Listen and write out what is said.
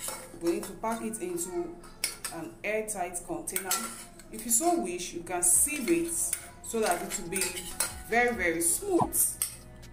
going to pack it into an airtight container if you so wish you can sieve it so that it will be very very smooth